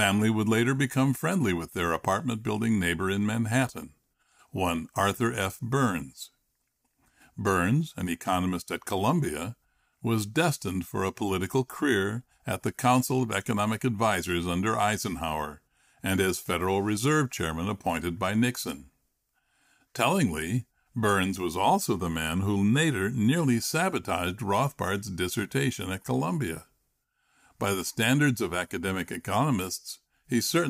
family would later become friendly with their apartment building neighbor in Manhattan, one Arthur F. Burns. Burns, an economist at Columbia, was destined for a political career at the Council of Economic Advisers under Eisenhower and as Federal Reserve Chairman appointed by Nixon. Tellingly, Burns was also the man who later nearly sabotaged Rothbard's dissertation at Columbia. By the standards of academic economists, he certainly